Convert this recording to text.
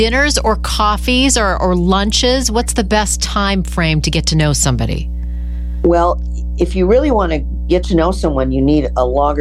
dinners or coffees or, or lunches what's the best time frame to get to know somebody well if you really want to get to know someone you need a longer